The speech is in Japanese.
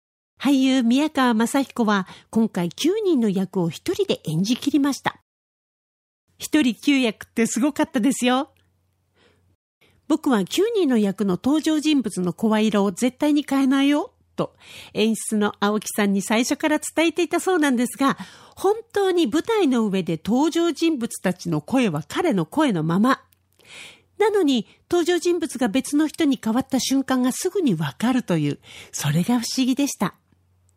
俳優宮川雅彦は今回9人の役を一人で演じきりました。一人9役ってすごかったですよ。僕は9人の役の登場人物の声色を絶対に変えないよと演出の青木さんに最初から伝えていたそうなんですが本当に舞台の上で登場人物たちの声は彼の声のままなのに登場人物が別の人に変わった瞬間がすぐにわかるというそれが不思議でした